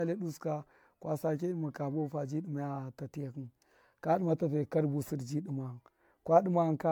fa dṫmaya tatiyakṫ a dṫra dṫ nbalai su kuwakṫ fa ṫmai fa